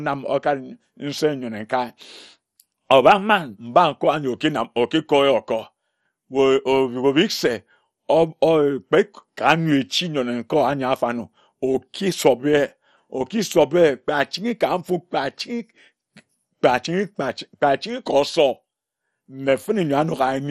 onam okare nyor nse nyor nnekae obak man mba nkowa nyor okinam okikoye okor wae obi rise kpek ka nne echi nkowa nyor afonor okisobe okisobe kpe achinghi ka nfuk kpe chinghi kpe achinghi kor osor nne fene nyor anok ayine